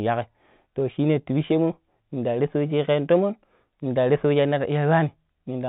yaggai to shine to bishemu ndarusukoki tomon ndarusukokiiyanu minda